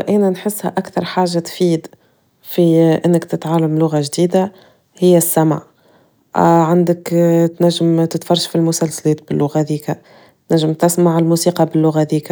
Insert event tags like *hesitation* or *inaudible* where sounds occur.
أنا نحسها أكثر حاجة تفيد في *hesitation* إنك تتعلم لغة جديدة هي السمع، *hesitation* عندك *hesitation* تنجم تتفرج في المسلسلات باللغة ديكا، تنجم تسمع الموسيقى باللغة ديكا،